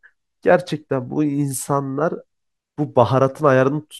Gerçekten bu insanlar bu baharatın ayarını